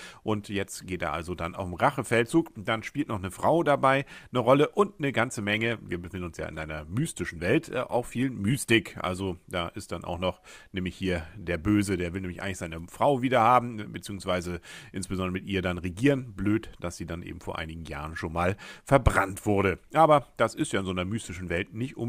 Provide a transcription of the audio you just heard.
Und jetzt geht er also dann auf den Rachefeldzug. Dann spielt noch eine Frau dabei eine Rolle und eine ganze Menge. Wir befinden uns ja in einer mystischen Welt, äh, auch viel Mystik. Also da ist dann auch noch, nämlich hier der Böse, der will nämlich eigentlich seine Frau wieder haben, beziehungsweise insbesondere mit ihr dann regieren. Blöd, dass sie dann eben vor einigen Jahren schon mal verbrannt wurde. Aber das ist ja in so einer mystischen Welt nicht